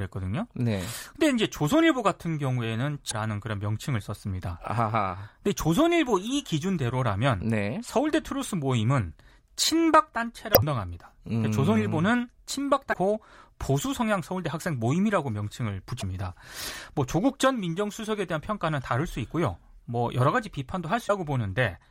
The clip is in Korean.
했거든요. 네. 근데 이제 조선일보 같은 경우에는 단체라는 그런 명칭을 썼습니다. 아하. 근데 조선일보 이 기준대로라면 네. 서울대 트루스 모임은 친박 단체라고 온당합니다. 그러니까 음. 조선일보는 친박 않고 보수 성향 서울대 학생 모임이라고 명칭을 붙였습니다. 뭐 조국 전 민정수석에 대한 평가는 다를 수 있고요. 뭐 여러 가지 비판도 할 수 있다고 보는데